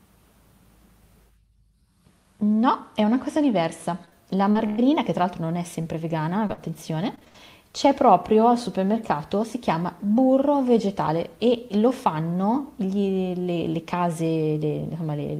No, è una cosa diversa. La margarina, che tra l'altro non è sempre vegana, attenzione, c'è proprio al supermercato, si chiama burro vegetale e lo fanno gli- le, le case, le, insomma, le-